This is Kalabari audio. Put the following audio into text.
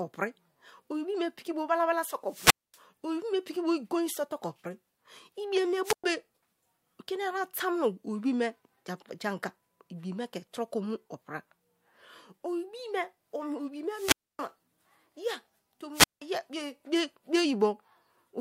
opri obi me piki bo bala bala so ke o ibi me piki bo igori so so te ke opri ibiye meibo be kini yana tanuno o ibi me ke to ko unu oprai o obi me, o ibi me ya tomi ya bie bioyibo